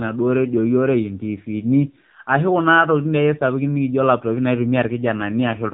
naduo redioi ontiifini, ashu kuna tokiting ake sapukin nijo laptopi naitumia irkijanani ashu